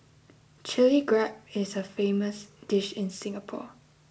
Chilli Crab is a famous dish in Singapore